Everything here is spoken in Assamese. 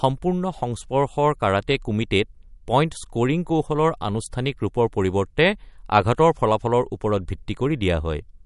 সম্পূৰ্ণ সংস্পৰ্শৰ কাৰাটে কুমিটেত পইণ্ট স্ক’ৰিং কৌশলৰ আনুষ্ঠানিক ৰূপৰ পৰিৱৰ্তে আঘাতৰ ফলাফলৰ ওপৰত ভিত্তি কৰি দিয়া হয়।